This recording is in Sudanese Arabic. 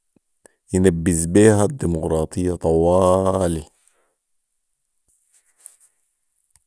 ينبز بيها الديمقراطيه طوآلي